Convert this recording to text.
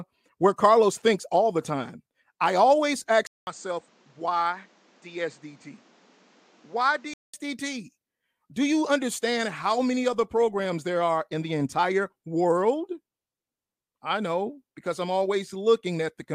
where Carlos thinks all the time. I always ask myself, why DSDT? Why DSDT? Do you understand how many other programs there are in the entire world? I know because I'm always looking at the